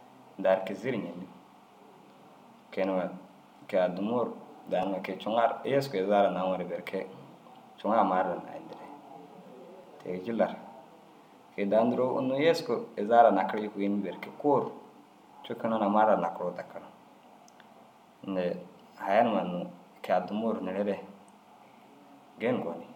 indar kizii ru ñenni. Kee numa ke- i addimuu ru dau numa koi cuŋa ru yeski ru izaa raa naaŋore berke cuŋa mari nayii indire. Te- i jillar ke- i dau nduruu unnu yesku izaa raa nakirii yikuu înni? Berke kuu ru cukunoo na mari raa nakuroo dakir. Inda haya numa nuŋu ke- i addimuu ru neere re geenum gonii.